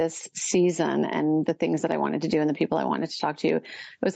this season and the things that I wanted to do and the people I wanted to talk to, I was